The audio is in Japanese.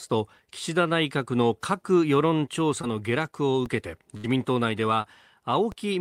すと岸田内閣の各世論調査の下落を受けて自民党内では青木